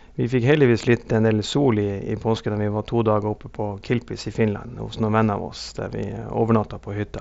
Vi fikk heldigvis litt en del sol i i påsken når vi var to dager oppe på Kilpis i Finland hos noen venner av oss, der vi overnatta på hytta.